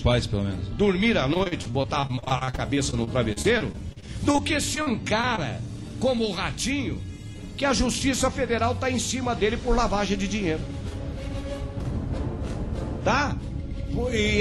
paz, pelo menos. Dormir à noite, botar a cabeça no travesseiro, do que ser um cara como o Ratinho que a Justiça Federal está em cima dele por lavagem de dinheiro. Tá? E